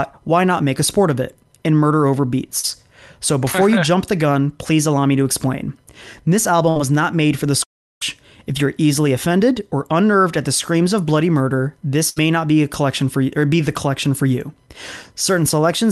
why not make a sport of it and murder over beats? So before you jump the gun, please allow me to explain this album was not made for the squeamish. If you're easily offended or unnerved at the screams of bloody murder, this may not be a collection for you, or be the collection for you. Certain selections